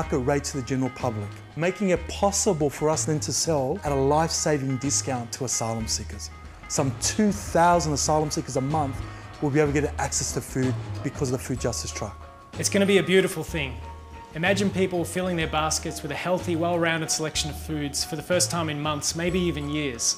rates to the general public, making it possible for us then to sell at a life saving discount to asylum seekers. Some 2,000 asylum seekers a month will be able to get access to food because of the Food Justice Truck. It's going to be a beautiful thing. Imagine people filling their baskets with a healthy, well-rounded selection of foods for the first time in months, maybe even years.